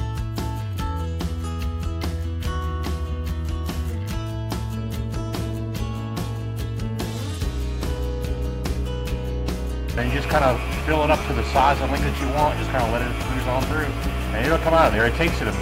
And you just kind of fill it up to the size and length that you want. Just kind of let it cruise on through. And it'll come out of there. It takes it a